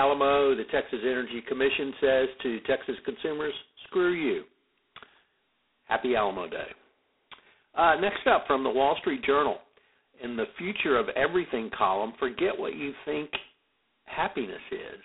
Alamo, the Texas Energy Commission says to Texas consumers, screw you. Happy Alamo Day. Uh, next up from the Wall Street Journal in the future of everything column, forget what you think happiness is.